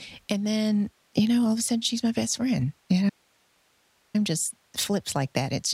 And then, you know, all of a sudden she's my best friend. You know, time just flips like that. It's